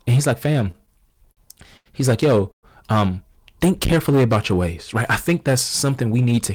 and he's like, "Fam," he's like, "Yo." Um, think carefully about your ways, right? I think that's something we need to